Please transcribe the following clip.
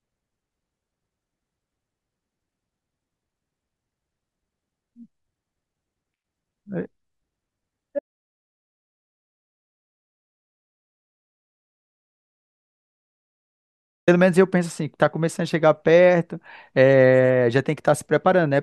É pelo menos eu penso assim, que tá começando a chegar perto, é, já tem que estar se preparando, né,